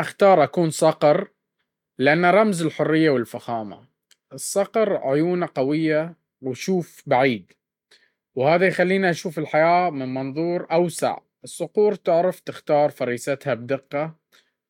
أختار أكون صقر، لأنه رمز الحرية والفخامة. الصقر عيونه قوية ويشوف بعيد، وهذا يخليني أشوف الحياة من منظور أوسع. الصقور تعرف تختار فريستها بدقة،